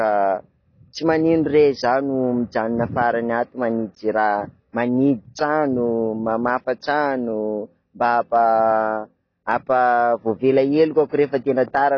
tsy manino re zaho no mijanona farany ato manidy ze raha, manidy trano mamafa trano mba ampa- ampavoavela helokako re fa tena tara